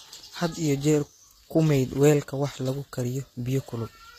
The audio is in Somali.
Had iyo jeer ku maydh weelka wax lagu kariyo biyo kulul.